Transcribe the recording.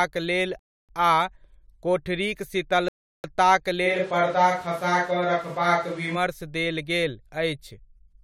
लेल आ कोठरीक शीतलताक लेल पर्दा खसा कऽ रखबाक विमर्श देल गेल अछि।